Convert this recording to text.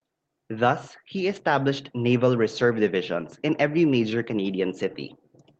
Thus he established Naval Reserve Divisions in every major Canadian city.